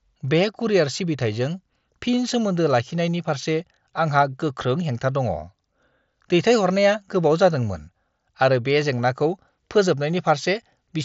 बे कुरियार सिबिथाइजों फिन सोमोन्दो लाखिनायनि फारसे आंहा गोख्रों हेंथा दङ। दैथायहरनाया गोबाव जादोंमोन, आरो बे जेंनाखौ फोजोबनायनि फारसे